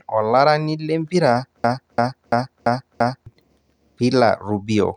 olarani lempira Pilar Rubio